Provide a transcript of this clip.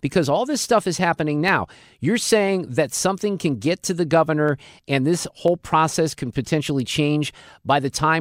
because all this stuff is happening now, you're saying that something can get to the governor and this whole process can potentially change by the time